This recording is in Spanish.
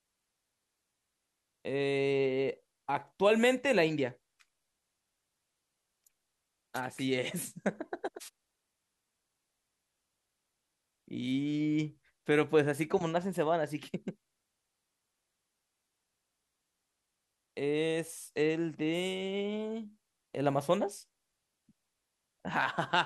Eh, actualmente la India. Así es. Y... Pero pues así como nacen se van, así que es el de... ¿El Amazonas? ¡Ah,